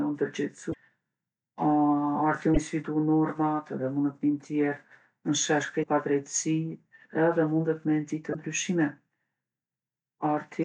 me u ndërgjegjsu. Arti i sfidu normat edhe munët me i nxjerrë n'shesh krejt padrejtsitë edhe mundet me nxitë ndryshime. Arti